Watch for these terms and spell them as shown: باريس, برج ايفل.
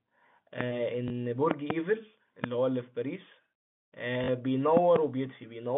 آه، ان برج ايفل اللي هو اللي في باريس آه، بينور وبيطفي بينور